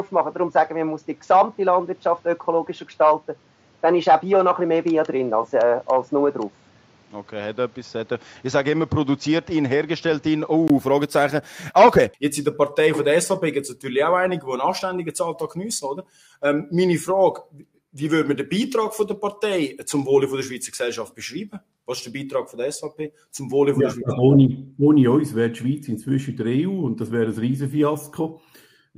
machen. Darum sagen wir, man muss die gesamte Landwirtschaft ökologischer gestalten dann ist auch Bio noch ein bisschen mehr Bio drin als, äh, als nur drauf. Okay, hat etwas. Hat, ich sage immer, produziert ihn, hergestellt ihn. Oh, Fragezeichen. Ah, okay, jetzt in der Partei von der SVP gibt es natürlich auch einige, die einen anständigen Zahltag geniessen, oder? Ähm, meine Frage, wie würde man den Beitrag von der Partei zum Wohle von der Schweizer Gesellschaft beschreiben? Was ist der Beitrag von der SVP zum Wohle von ja, der Schweizer Gesellschaft? Ohne, ohne uns wäre die Schweiz inzwischen der EU und das wäre ein Riesenfiasko. Fiasko.